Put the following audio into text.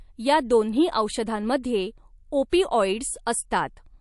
या दोन्ही औषधांमध्ये ओपिऑइडस् असतात.